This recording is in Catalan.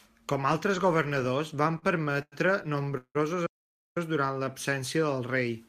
Com altres governadors van permetre nombrosos durant l'absència del rei.